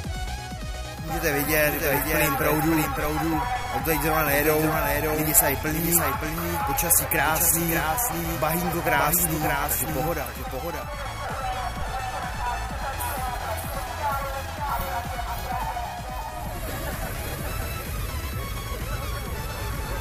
Můžete vidět, je tady v plném proudu, obzvlášť zrovna nejedou, lidi se plní, počasí krásný, bahínko krásný, takže pohoda.